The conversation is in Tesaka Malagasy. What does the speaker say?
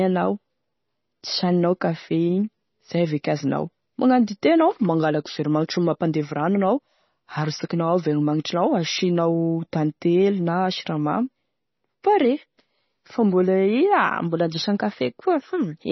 anao, disagninao e kafe igny zay veky azonao, manao dite anao mangalaky veromagnitry, mampandevy rano anao arosarikanao veromagnitry nao da asianao tantely na siramamy paré, fa mbola igny a mbola handisagny kafe koa a,